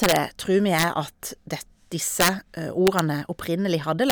til det tror vi er at dett disse ordene opprinnelig hadde